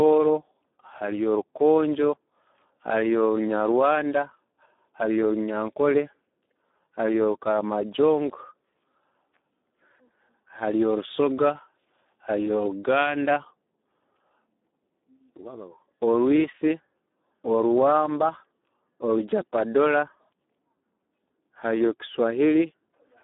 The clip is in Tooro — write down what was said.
hariyo orukoonjo, hariyo orunyarwanda, hariyo orunyankore, hariyo orukaramajong, hariyo olusoga, hariyo oluganda, orwiisi, olwamba, olujapadola, hriyo kiswahiri